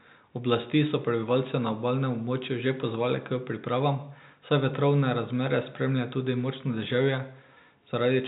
Oblasti so prebivalce na obalnem območju že pozvale k pripravam, saj vetrovne razmere spremlja tudi močno deževje, zaradi